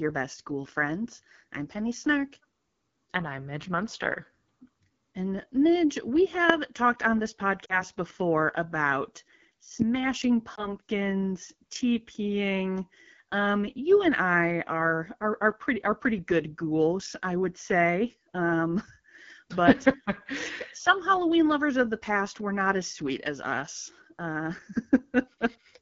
your best ghoul friends. I'm Penny Snark. And I'm Midge Munster. And Midge, we have talked on this podcast before about smashing pumpkins, TPing. Um, you and I are, are are pretty are pretty good ghouls, I would say. Um, but some Halloween lovers of the past were not as sweet as us. Uh,